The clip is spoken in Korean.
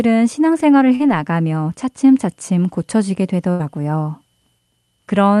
것들은 신앙생활을 해 나가며 차츰차츰 고쳐지게 되더라고요. 그런